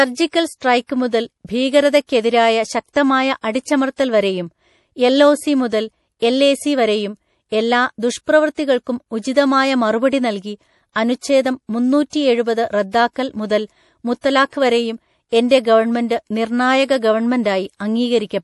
Surgical strike മുതൽ ഭീകരതയ്ക്കെതിരായ ശക്തമായ അടിച്ചമർത്തൽ വരെയും, എൽഒസി മുതൽ എൽഎസി വരെയും, എല്ലാ ദുഷ്പ്രവൃത്തികൾക്കും ഉചിതമായ മറുപടി നൽകി, അനുച്ഛേദം മുന്നൂറ്റിഎഴുപത് റദ്ദാക്കൽ മുതൽ മുത്തലാഖ് വരെയും, എന്റെ ഗവൺമെന്റ് നിർണായക ഗവൺമെന്റായി അംഗീകരിക്കപ്പെട്ടു.